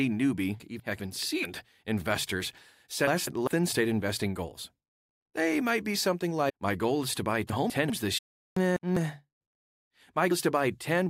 newbie, heck, even seasoned investors set less than estate investing goals. They might be something like, My goal is to buy 10 homes this Meh. My is to buy 10